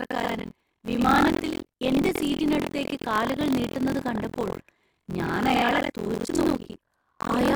യാത്രക്കാരൻ വിമാനത്തിൽ എന്‍റെ സീറ്റിനടുത്തേക്ക് കാലുകൾ നീട്ടുന്നത് കണ്ടപ്പോൾ ഞാൻ അയാളെ തുറിച്ചു നോക്കി. അയാള്‍ക്ക്